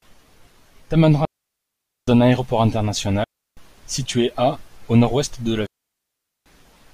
Tamanrasset d'un aéroport international, situé à au nord-ouest de la